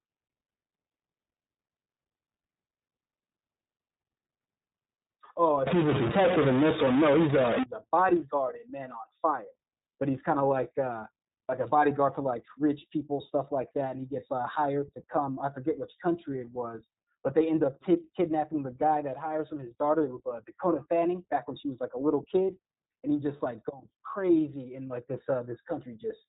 oh, if he's a detective in this one, no, he's a he's a bodyguard in Man on Fire, but he's kind of like uh, like a bodyguard for like rich people, stuff like that, and he gets uh, hired to come. I forget which country it was, but they end up ki- kidnapping the guy that hires him. His daughter it was uh, Dakota Fanning back when she was like a little kid, and he just like goes crazy in like this uh, this country just